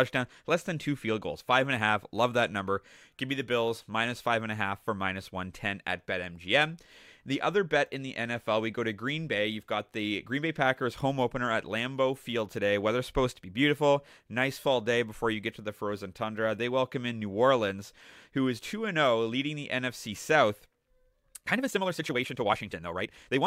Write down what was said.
touchdown, less than two field goals, five and a half. Love that number. Give me the Bills minus five and a half for minus 110 at BetMGM. The other bet in the NFL, we go to Green Bay. You've got the Green Bay Packers home opener at Lambeau Field today. Weather's supposed to be beautiful. Nice fall day before you get to the frozen tundra. They welcome in New Orleans, who is 2 0, leading the NFC South. Kind of a similar situation to Washington, though, right? They won